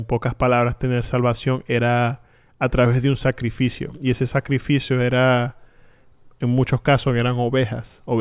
pocas palabras tener salvación era a través de un sacrificio. Y ese sacrificio era, en muchos casos, eran ovejas,